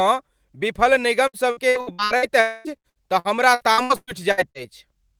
विफल निगमसभकेँ उबारैत तऽ हमरा तामस उठि जाएत अछि।